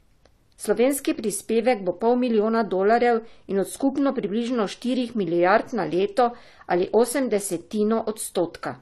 Slovenski prispevek bo pol milijona dolarjev od skupno približno štirih milijard na leto ali osemdesetino odstotka.